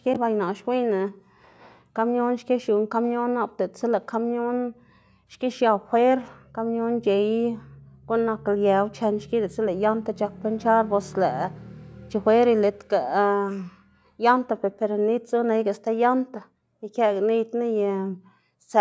xki bay naꞌ xwiyná kamion xki xiuná kamion nap diꞌltsa lëꞌ kamion xki xia fwer, lëꞌ kamion c̲h̲ey guꞌn nak liew chen xki diꞌltsa lëꞌ yanta c̲h̲ak ponchar, bos lëꞌ chofer ilitga yanta prebenid zu neyga sti yanta ikëꞌga niy knu ye